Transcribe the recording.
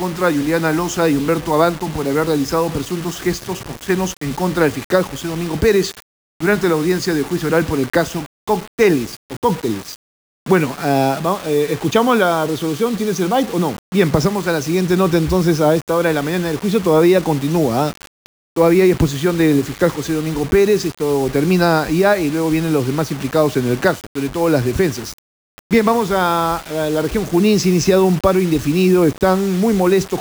contra Juliana Loza y Humberto Abanto por haber realizado presuntos gestos obscenos en contra del fiscal José Domingo Pérez durante la audiencia de juicio oral por el caso Cócteles o Cócteles. Bueno, ah, eh, escuchamos la resolución, ¿tienes el byte o no? Bien, pasamos a la siguiente nota entonces a esta hora de la mañana. El juicio todavía continúa. ¿ah? Todavía hay exposición del fiscal José Domingo Pérez, esto termina ya y luego vienen los demás implicados en el caso, sobre todo las defensas. Bien, vamos a, la región Junín, se ha iniciado un paro indefinido, están muy molestos